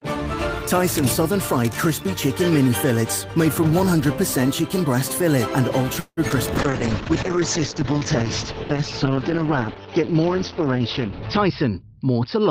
Tyson Southern Fried Crispy Chicken Mini Fillets, made from 100% chicken breast fillet and ultra crispy breading with irresistible taste. Best served in a wrap. Get more inspiration. Tyson, more to